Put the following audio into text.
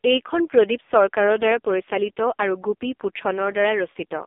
এইখন প্ৰদীপ সৰকাৰৰ দ্বাৰা পৰিচালিত আৰু গোপী পুথ্ৰনৰ দ্বাৰা ৰচিত।